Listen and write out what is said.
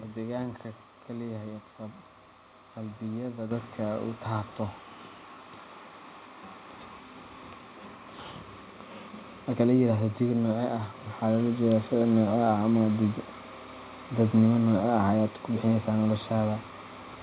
deegaan uu ku leeyahay, iyo raad qalbiyeed uu kaga tago dadka la nool. Marka la yiraahdo ticket, waxaa loola jeedaa ficil ama dabeecad gaar ah oo aad ku bixineyso nolol maalmeedkaaga.